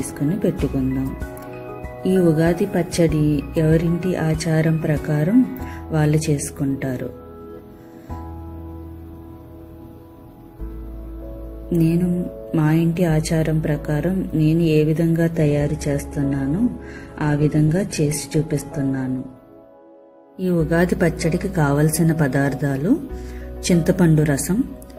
తీసుకొని పెట్టుకుందాం ఈ ఉగాది పచ్చడి ఎవరింటి ఆచారం ప్రకారం వాళ్ళు చేసుకుంటారు నేను మా ఇంటి ఆచారం ప్రకారం నేను ఏ విధంగా తయారు చేస్తున్నానో ఆ విధంగా చేసి చూపిస్తున్నాను ఈ ఉగాది పచ్చడికి కావలసిన పదార్థాలు చింతపండు రసం